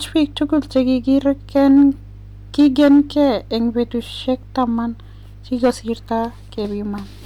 biik tugul chegirikigen en betusiek taman chekigosirto gepiman.